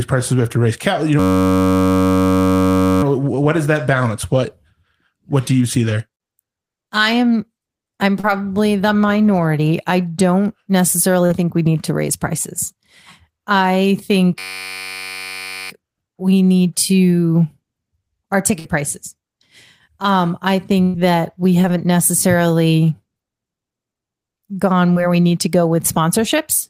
prices we have to raise cal you know what is that balance what what do you see there I am I'm probably the minority I don't necessarily think we need to raise prices I think we need to our ticket prices. Um, I think that we haven't necessarily gone where we need to go with sponsorships,